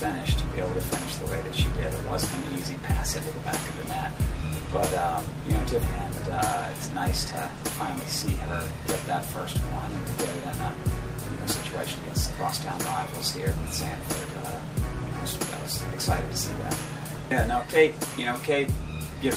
finish to be able to finish the way that she did. It wasn't an easy pass into the back of the net. But, um, you know, Tiffini's And, and uh, it's nice to finally see her get that first one and get it in a you know, situation against crosstown rivals here with Samford. Uh, I, was, I was excited to see that. Yeah, no, Kate, you know, Kate gives